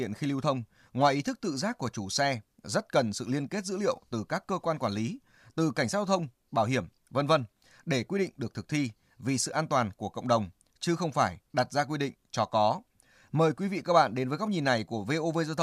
tiện khi lưu thông, ngoài ý thức tự giác của chủ xe, rất cần sự liên kết dữ liệu từ các cơ quan quản lý, từ cảnh sát giao thông, bảo hiểm, vân vân để quy định được thực thi vì sự an toàn của cộng đồng chứ không phải đặt ra quy định cho có. Mời quý vị các bạn đến với góc nhìn này của VOV Giao